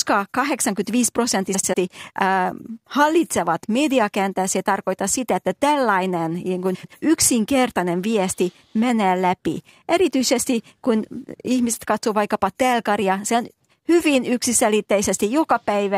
koska 85 prosenttisesti äh, hallitsevat mediakentää, se tarkoittaa sitä, että tällainen niin kuin yksinkertainen viesti menee läpi. Erityisesti kun ihmiset katsovat vaikkapa telkaria, se on hyvin yksiselitteisesti jokapäiväinen